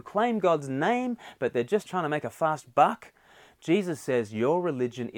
claim God's name but they're just trying to make a fast buck, Jesus says your religion